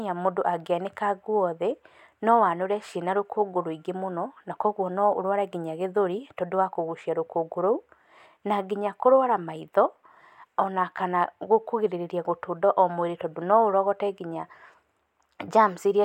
mũndũ angĩanĩka nguo thĩ no anũre ciĩna rũkũngũ rũingĩ mũno oguo no ũrware nginya gĩthũri niũndũ wa kũgucia rũkũngũ rũu na nginya kũrwara maitho ona nginya gũtũnda mwĩrĩ tondũ noũrogote nginya [germs]iria